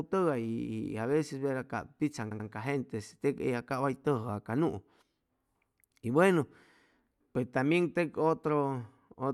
tʉgay y y aaveces pichzaŋ ca gente teg ella cap way tʉjʉam ca nuu y buenu hʉy tambien teg otro